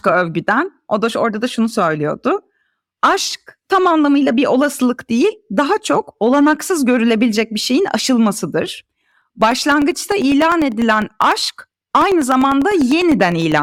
övgüden. O da orada da şunu söylüyordu. Aşk tam anlamıyla bir olasılık değil, daha çok olanaksız görülebilecek bir şeyin aşılmasıdır. Başlangıçta ilan edilen aşk aynı zamanda yeniden ilan